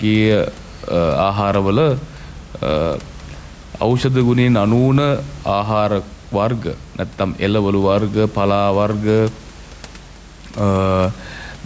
ලාංකීය ආහාරවල ඖෂධ ගුණයෙන් අනූන ආහාර වර්ග නැත්නම් එළවලු වර්ග පලා වර්ග